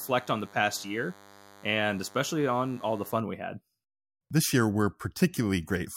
reflect on the past year and especially on all the fun we had. This year, we're particularly grateful